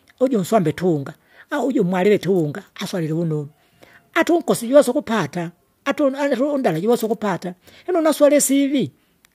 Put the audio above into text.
uju unswambe tunga, au uju malive tunga, aswalile vunonu, ata unkosi josa ukupata, atunali atundala juvosa ukupapa, lino naswale isivi